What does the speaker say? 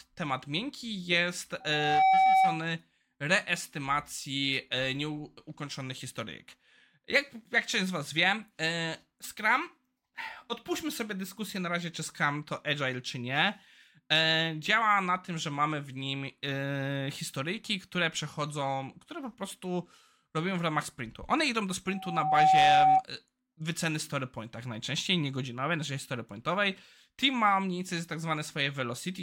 temat miękki, jest e, poświęcony reestymacji e, nieukończonych historyjek. Jak, jak część z Was wie, e, Scrum, odpuśćmy sobie dyskusję na razie, czy Scrum to Agile, czy nie. E, działa na tym, że mamy w nim e, historyjki, które przechodzą, które po prostu robią w ramach sprintu. One idą do sprintu na bazie wyceny story pointach najczęściej, niegodzinowej, na części story pointowej. Team ma mniej więcej tak zwane swoje velocity,